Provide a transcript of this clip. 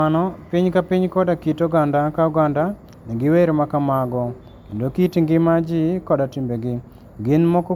kamano, piny ka piny koda kit oganda ka oganda nigi wer ma kamago, kendo kit ngima ji koda timbegi, gin moko